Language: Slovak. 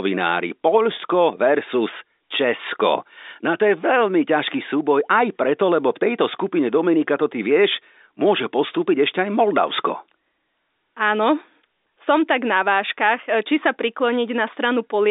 novinári. Polsko versus Česko. Na to je veľmi ťažký súboj aj preto, lebo v tejto skupine Dominika, to ty vieš, môže postúpiť ešte aj Moldavsko. Áno, som tak na váškach, e, či sa prikloniť na stranu